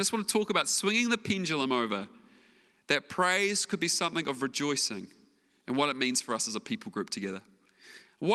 just want to talk about swinging the pendulum over, that praise could be something of rejoicing and what it means for us as a people group together. What